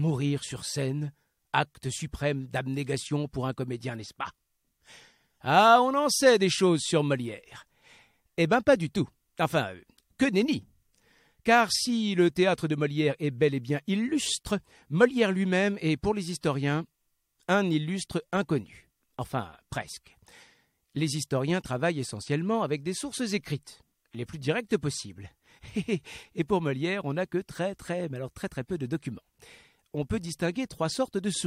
mourir sur scène, acte suprême d'abnégation pour un comédien, n'est-ce pas Ah, on en sait des choses sur Molière. Eh ben pas du tout. Enfin, que nenni car si le théâtre de Molière est bel et bien illustre, Molière lui-même est, pour les historiens, un illustre inconnu. Enfin, presque. Les historiens travaillent essentiellement avec des sources écrites, les plus directes possibles. Et pour Molière, on n'a que très très, mais alors très très peu de documents. On peut distinguer trois sortes de